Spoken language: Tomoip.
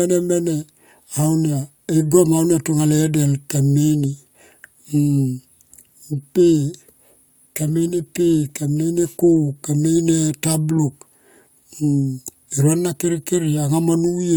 mene mene aunia e gom aunia tonga le del kem me ini. mpe kem me in epe kem me in eko kem me in e tabluk e rona kere kere e anga mo nuye